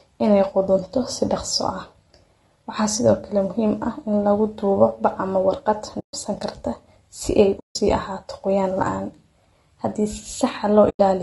inay quduntahay si dhakhso ah. Waxaa sidoo kale muhiim ah in lagu duubo bac amo warqad neefsan kartaa si ay sii ahaa toqoyaan la'aan. Hadiis sax ah loo ilaaliyaa.